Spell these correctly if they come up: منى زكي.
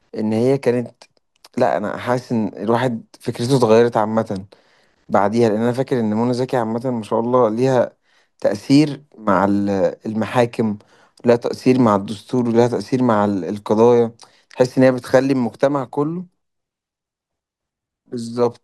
ان هي كانت لا انا حاسس ان الواحد فكرته اتغيرت عامه بعديها لان انا فاكر ان منى زكي عامه ما شاء الله ليها تأثير مع ال- المحاكم لها تأثير مع الدستور ولها تأثير مع ال- القضايا تحس إن هي بتخلي المجتمع كله بالظبط